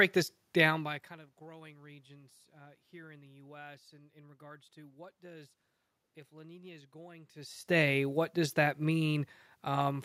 break this down by kind of growing regions uh, here in the U.S. and in regards to what does, if La Nina is going to stay, what does that mean? um,